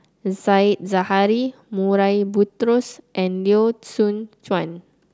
Said Zahari Murray Buttrose and Teo Soon Chuan